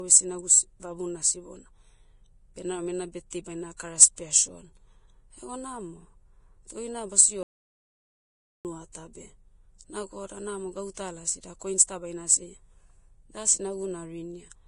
sinagu s- vabuna sibona. Beh nam ena betdei baina karaia special. Houna mo, to oina basi hanua tah beh. Naga o da namo gauta lasi da coins ta baina siaia. Da sinagu narinia.